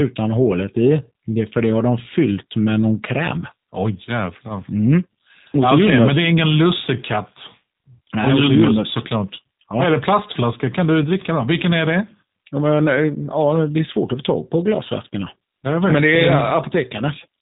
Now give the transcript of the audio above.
utan hålet i. Det, för det har de fyllt med någon kräm. Oj, oh, jävlar. Mm. Ja, Okej, okay, men det är ingen lussekatt. Nej, och, och julmust såklart. Ja. Vad är det, plastflaska kan du dricka då? Vilken är det? Ja, men, eh, ja, det är svårt att få tag på glasflaskorna. Men det är Min... apotekarnas.